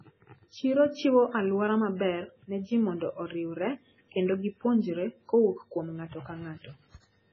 Chiro chiwo aluora maber ne ji mondo oriwre kendo gipuonjre kowuok kuom ng`ato kang`ato.